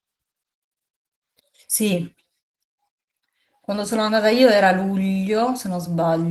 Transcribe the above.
Sì, Quando sono andata io era luglio, se non sbaglio,